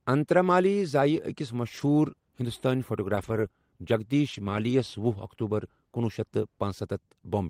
انترا مالی زایہ أکِس مشہوٗر ہِنٛدوستٲنۍ فوٹوگرافر جگدیٖش مالی یس وُہ اکتوبر کنوُہ شیتھ تہٕ پنسَتتھ بمبیہِ